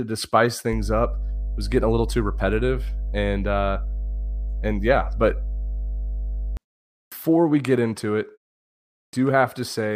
to spice things up. It was getting a little too repetitive, and uh, and yeah. But before we get into it, do have to say